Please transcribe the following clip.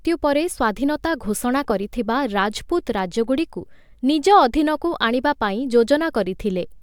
ପରେ ସ୍ୱାଧୀନତା ଘୋଷଣା କରିଥିବା ରାଜପୁତ ରାଜ୍ୟଗୁଡ଼ିକୁ ନିଜ ଅଧୀନକୁ ଆଣିବା ପାଇଁ ଯୋଜନା କରିଥିଲେ